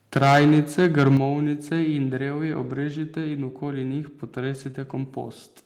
Trajnice, grmovnice in drevje obrežite in okoli njih potresite kompost.